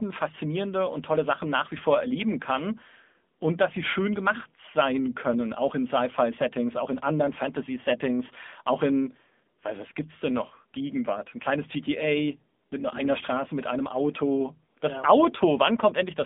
faszinierende und tolle Sachen nach wie vor erleben kann und dass sie schön gemacht sein können, auch in Sci-Fi-Settings, auch in anderen Fantasy-Settings, auch in, weil was gibt's denn noch? Gegenwart, ein kleines GTA mit nur einer mhm. Straße, mit einem Auto. Das ja. Auto, wann kommt endlich das